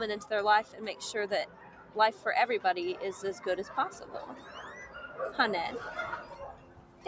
and into their life and make sure that life for everybody is as good as possible. Huh, Ned?